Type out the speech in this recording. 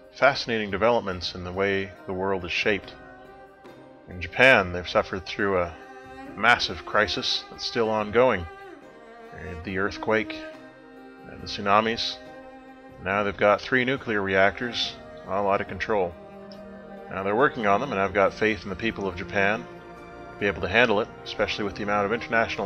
fascinating developments in the way the world is shaped. In Japan, they've suffered through a massive crisis that's still ongoing the earthquake, the tsunamis. Now they've got three nuclear reactors, all out of control. Now they're working on them, and I've got faith in the people of Japan to be able to handle it, especially with the amount of international